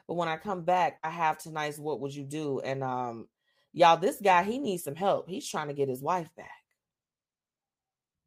But when I come back, I have tonight's what would you do? And um, y'all, this guy he needs some help. He's trying to get his wife back.